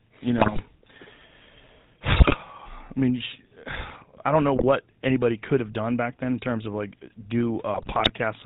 you know. I mean, I don't know what anybody could have done back then in terms of like do a podcast